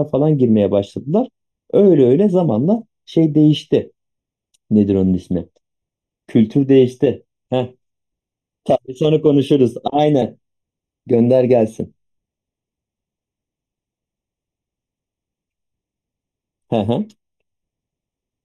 falan girmeye başladılar. Öyle öyle zamanla şey değişti. Nedir onun ismi? Kültür değişti. Heh, tabii sonra konuşuruz. Aynen. Gönder gelsin. Hı hı.